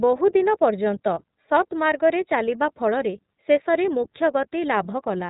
ବହୁଦିନ ପର୍ଯ୍ୟନ୍ତ, ସତ୍ ମାର୍ଗରେ ଚାଲିବା ଫଳରେ, ଶେଷରେ ମୋକ୍ଷଗତି ଲାଭ କଲା ।